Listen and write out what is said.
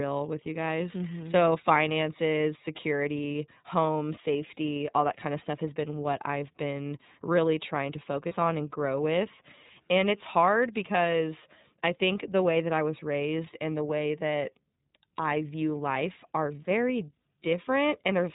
real with you guys mm-hmm. so finances security home safety all that kind of stuff has been what I've been really trying to focus on and grow with and it's hard because I think the way that I was raised and the way that I view life are very different and there's